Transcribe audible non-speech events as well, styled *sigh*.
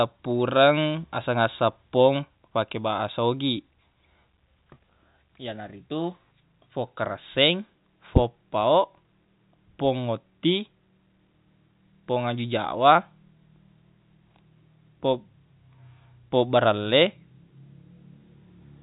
tateppureng *noise* aseng-aseng pong fake bahasa ogi yanaritu fong karesseng foppau pong otti pong aju jawa *noise* po- *noise* pobbarelle *noise*